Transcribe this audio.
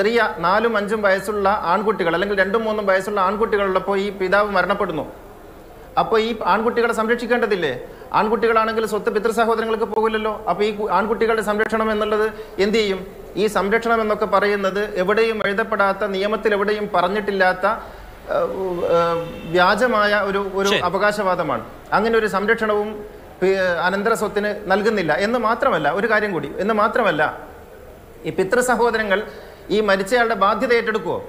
ചെറിയ നാലും അഞ്ചും വയസ്സുള്ള ആൺകുട്ടികൾ അല്ലെങ്കിൽ രണ്ടും മൂന്നും വയസ്സുള്ള ആൺകുട്ടികളുള്ളപ്പോൾ ഈ പിതാവ് മരണപ്പെടുന്നു അപ്പോൾ ഈ ആൺകുട്ടികളെ സംരക്ഷിക്കേണ്ടതില്ലേ ആൺകുട്ടികളാണെങ്കിൽ സ്വത്ത് പിതൃ സഹോദരങ്ങൾക്ക് പോകില്ലല്ലോ അപ്പോൾ ഈ ആൺകുട്ടികളുടെ സംരക്ഷണം എന്നുള്ളത് എന്തു ചെയ്യും ഈ സംരക്ഷണം എന്നൊക്കെ പറയുന്നത് എവിടെയും എഴുതപ്പെടാത്ത നിയമത്തിൽ എവിടെയും പറഞ്ഞിട്ടില്ലാത്ത വ്യാജമായ ഒരു ഒരു അവകാശവാദമാണ് അങ്ങനെ ഒരു സംരക്ഷണവും അനന്തര സ്വത്തിന് നൽകുന്നില്ല എന്ന് മാത്രമല്ല ഒരു കാര്യം കൂടി എന്ന് മാത്രമല്ല ഈ പിതൃ സഹോദരങ്ങൾ ഈ മരിച്ചയാളുടെ ബാധ്യത ഏറ്റെടുക്കുമോ